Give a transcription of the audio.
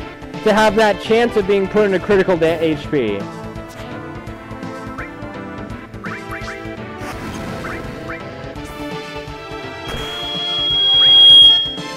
to have that chance of being put in a critical HP.